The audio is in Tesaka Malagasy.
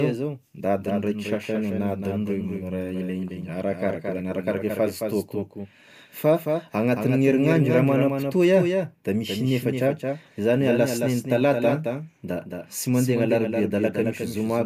zao da adiny raiky sasagny eo na adiny roy eo raha ela indrindra arakaraka zany, arakaraky e fahazotoako, fa agnatin'ny herinandro raha manam-potoa iaho da misy inefatra, izany hoe alasinainy, talata an da sy mande gn'alarobia, da lakamisy